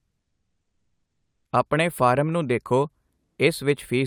ਆਪਣੇ ਫਾਰਮ ਨੂੰ ਦੇਖੋ, ਇਸ ਵਿੱਚ ਫੀਸ